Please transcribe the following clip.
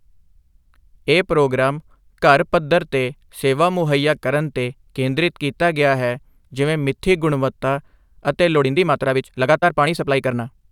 ਇਹ ਪ੍ਰੋਗਰਾਮ ਘਰ ਪਧੱਰ ਤੇ ਸੇਵਾ ਮੁਹੱਈਆ ਕਰਨ ਤੇ ਕੇਂਦਰਿਤ ਕੀਤਾ ਗਿਆ ਹੈ, ਜਿਵੇਂ ਮਿੱਥੀ ਗੁਣਵੱਤਾ ਅਤੇ ਲੋੜੀਂਦੀ ਮਾਤਰਾ ਵਿੱਚ ਲਗਾਤਾਰ ਪਾਣੀ ਸਪਲਾਈ ਕਰਨਾ।